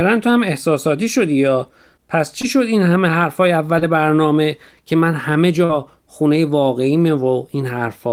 تو هم احساساتی شدی یا پس چی شد این همه حرفای اول برنامه که من همه جا خونه واقعیمه و این حرفا